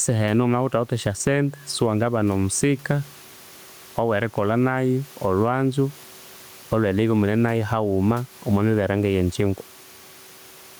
Esaha enu wamabya ghuthawithe esyasente siwangabana omusika owerikolha nayu olhwanzu olhweribya imuninayu haghuma omwamibere ngeyenjingu.